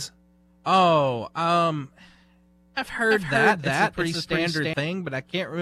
Oh, um, I've heard that. It's a pretty standard thing, but I can't